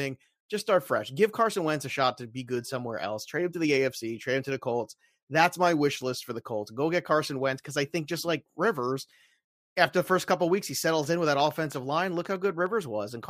just start fresh. Give Carson Wentz a shot to be good somewhere else. Trade him to the AFC, trade him to the Colts. That's my wish list for the Colts. Go get Carson Wentz because I think just like Rivers, after the first couple weeks, he settles in with that offensive line. Look how good Rivers was. And